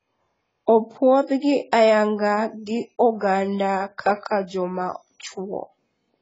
Opuondhgi ayanga gi oganda kaka joma chwo.